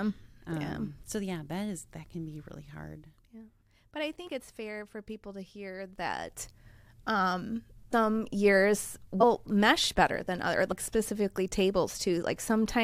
um, yeah. So yeah, that is that can be really hard. Yeah, but I think it's fair for people to hear that um, some years will mesh better than other, like specifically tables too. Like sometimes